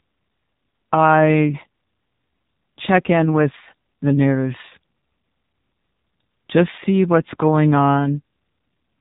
I check in with the news. Just see what's going on.